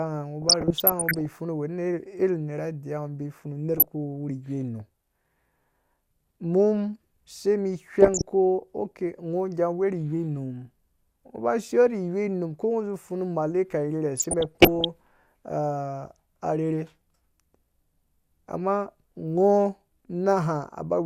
nga ngo ba rhusa nga ngo bei pfunu wene-i-iru nerha ngai deya ngɔ mbe pfunu wuku wuri iwei numi umum semi hweng ko ok ngɔ ngyangɔ weyo ru iwei num? Ngɔ ba shiyɔ ri iwei num ko ngɔ zi pfunũ maleka irhirhe se mbɔ kpo arherhe ama ngɔ nãhã aba